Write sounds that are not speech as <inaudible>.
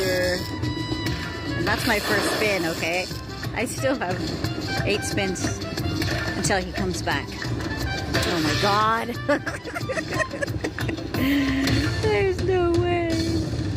major that's my first spin, okay? I still have eight spins until he comes back my god. <laughs> There's no way.